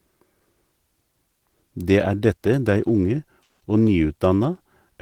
Det er dette dei unge og nyutdanna